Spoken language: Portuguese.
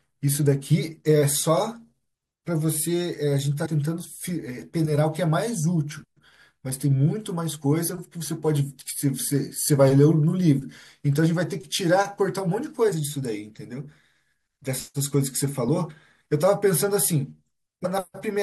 Isso daqui é só para você. é, a gente está tentando fi- é, peneirar o que é mais útil. Mas tem muito mais coisa que você pode, que você, você você vai ler no livro. Então a gente vai ter que tirar, cortar um monte de coisa disso daí, entendeu? dessas coisas que você falou, eu estava pensando assim, na primeira